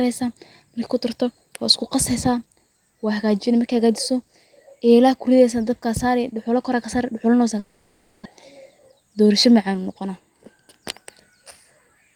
kudareeysa, marki kudarto wad isku qaseysaa, wad hagajini, markii hagajiso elaad kurideysa, dabkad saari, dhuxulad kor kasaari dhuxula na hosad dhorsha macaan uu noqana